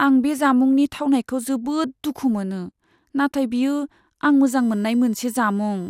आं बे जामुंनि थावनायखौ जोबोद दुखु मोनो, नाथाय बेयो आं मोजां मोननाय मोनसे जामुं।